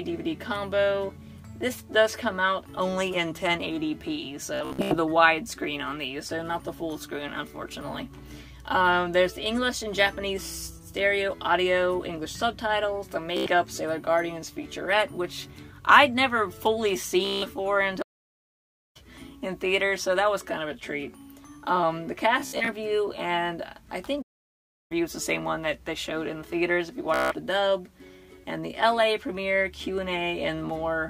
DVD combo. This does come out only in 1080p, so we have the widescreen on these, so not the full screen, unfortunately. Um, there's the English and Japanese stereo audio, English subtitles, the makeup, Sailor Guardians featurette, which I'd never fully seen before until in theater, so that was kind of a treat. Um, the cast interview, and I think interview is the same one that they showed in the theaters if you watch dub, and the LA premiere, Q&A, and more.